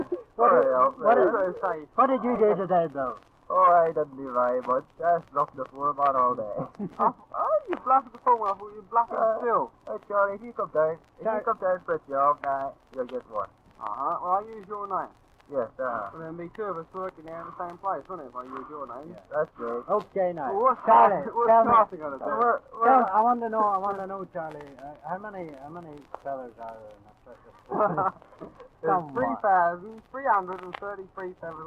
What, what, did, you say? what, what did you do today, Bill? Oh, I didn't do very much. I just knocked the floor about all day you bluffing the phone off? You bluffing uh, still? Hey Charlie, if you come down, if Char you come down for a job, now uh, you'll get one. Uh huh. Well, I use your name. Yeah, uh. Well, then be two of us working there in the same place, wouldn't it, if I use your name? Yeah. That's good. Okay, now. Well, what's Charlie, what's tell Carson going to do? Well, well, I want to know, I want to know, Charlie, uh, how many how many sellers are there in Australia? There's 3,333 sellers